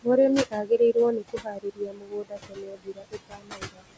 Mūrīmi agīrīirwo nī kūharīria mūgūnda tene mbura īta naura.